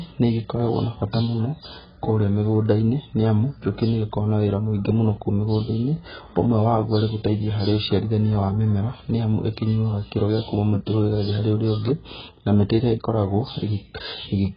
nĩ ũgĩkoragwo na bata mũno kũrĩa mĩgũnda-inĩ nĩ amu njũkĩ nĩ ĩgĩkoragwo na wĩra mũingĩ mũno kũrĩa mũgũnda-inĩ. Ũmwe waguo arĩ gũteithia ũciarithania wa mĩmera nĩ amu ĩkĩnyuaga kĩro gĩa kuma mũtĩ ũyũ ĩgathiĩ harĩ ũria ũngĩ, na mĩtĩ ĩrĩa ĩkoragwo ĩgĩkũra